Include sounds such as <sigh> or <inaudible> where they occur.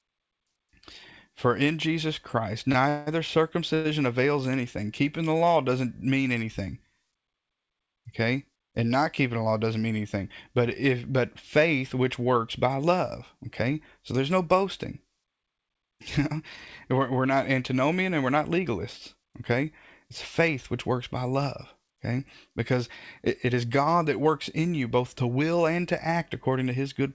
For in Jesus Christ neither circumcision avails anything. Keeping the law doesn't mean anything. Okay? and not keeping the law doesn't mean anything but if but faith which works by love okay so there's no boasting <laughs> we're, we're not antinomian and we're not legalists okay it's faith which works by love okay because it, it is god that works in you both to will and to act according to his good